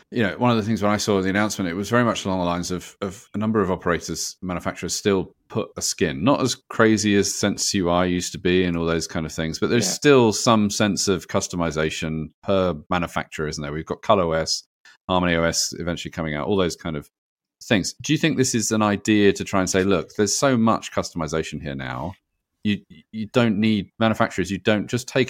you know, one of the things when I saw the announcement, it was very much along the lines of, of a number of operators, manufacturers still put a skin, not as crazy as Sense UI used to be and all those kind of things, but there's yeah. still some sense of customization per manufacturer, isn't there? We've got ColorOS, Harmony OS eventually coming out, all those kind of things. Do you think this is an idea to try and say, look, there's so much customization here now? You, you don't need manufacturers, you don't just take